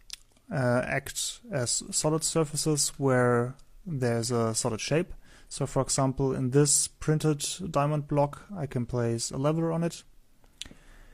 uh, act as solid surfaces where there's a solid shape. So for example, in this printed diamond block, I can place a lever on it.